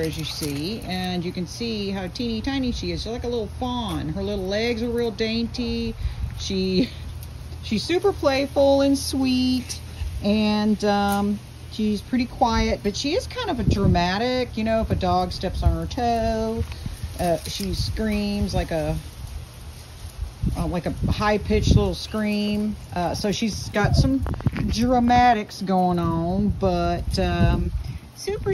as you see, and you can see how teeny tiny she is. She's like a little fawn. Her little legs are real dainty. She, she's super playful and sweet, and um, She's pretty quiet, but she is kind of a dramatic, you know, if a dog steps on her toe, uh, she screams like a uh, like a high-pitched little scream. Uh, so she's got some dramatics going on, but um, super